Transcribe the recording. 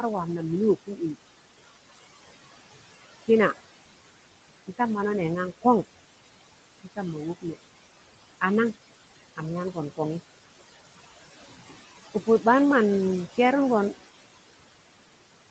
waam nam mịnị wọkụn ịmụ. Kịna ndam mana nẹ ga nkọṇ ntam mọ wọknọ, a naṇ, am yaagọn kọngị? ụkụs ɓaan man sẹẹrụngọn;